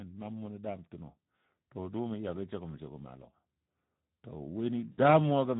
maam munɔ daamtino. To dʊʊmɔ yagɔ jiggəm jiggəm a lɔ. To wani damuwago